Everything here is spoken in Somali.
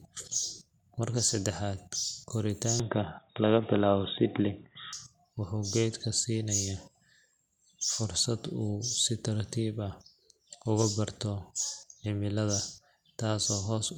Marka saddexaad, koritaanka laga bilaabay seedling wuxuu geedka siinayaa fursad uu si tartiib ah ugu barto cimilada, taasoo hoos